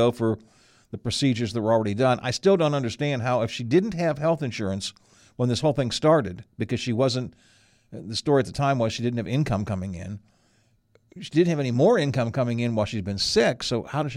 go for the procedures that were already done. I still don't understand how, if she didn't have health insurance – when this whole thing started because she wasn't the story at the time was she didn't have income coming in. She didn't have any more income coming in while she's been sick. So how does she